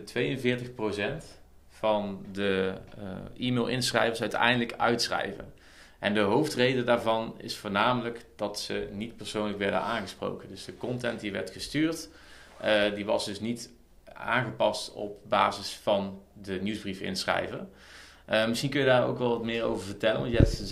ongeveer 42% van de eh, e-mail-inschrijvers uiteindelijk uitschrijven. En de hoofdreden daarvan is voornamelijk dat ze niet persoonlijk werden aangesproken. Dus de content die werd gestuurd, eh, die was dus niet aangepast op basis van de nieuwsbrief inschrijven. Eh, misschien kun je daar ook wel wat meer over vertellen, want jij hebt